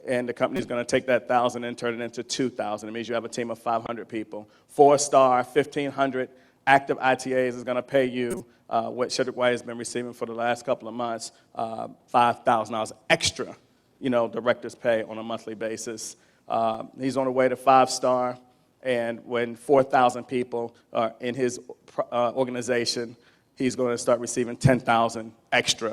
and the company's going to take that thousand and turn it into 2,000. It means you have a team of 500 people. Four star, 1,500, active ITAs is going to pay you uh, what Shedrick White has been receiving for the last couple of months, uh, $5,000 extra, you know, director's pay on a monthly basis. Uh, he's on the way to five star, and when 4,000 people are in his uh, organization, he's going to start receiving 10,000 extra